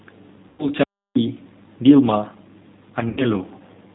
Old Chang Kee Dilmah Anello